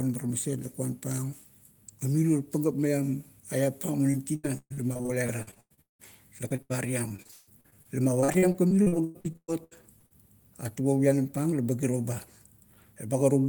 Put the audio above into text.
ponamar maset lakuan pang. Ga mirie pagap maiam eap pam onim tinan la mavolai ra, taegat pariam. Lama pariam ka miro, pagap tituot, atabo pianam pana laba kiro ba. Eba karuk